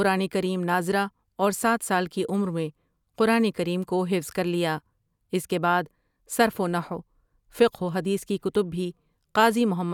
قرآن کریم ناظرہ اور سات سال کی عمر میں قرآن کریم کو حفظ کر لیا اس کے بعد صرف و نحو ،فقہ و حدیث کی کتب بھی قاضی محمد